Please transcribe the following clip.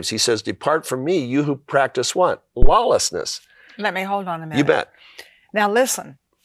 He says, Depart from me, you who practice what? Lawlessness. Let me hold on a minute. You bet. Now, listen,